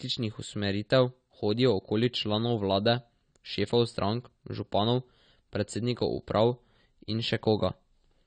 političnih usmeritev hodijo okoli članov vlade, šefov strank, županov, predsednikov uprav in še koga.